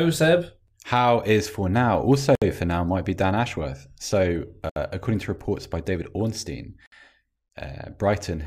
Seb? How is for now, also for now, might be Dan Ashworth. So, uh, according to reports by David Ornstein, uh, Brighton